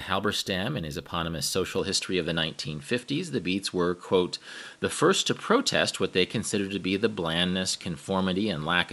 Halberstam in his eponymous Social History of the 1950s, the Beats were, quote, the first to protest what they considered to be the blandness, conformity, and lack